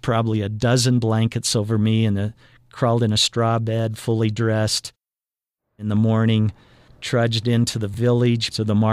probably a dozen blankets over me and crawled in a straw bed, fully dressed. In the morning, trudged into the village to the